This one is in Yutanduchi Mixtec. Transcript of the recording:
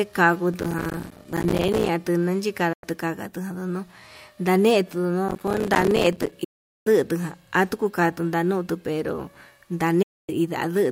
kanguo, taa ndañeniya tuna'a chin kada kanga tudunu ndanetu nuu kundami nanetu ndanutu nda atukatu ndanutu pero, ndanetu inda ndutuu.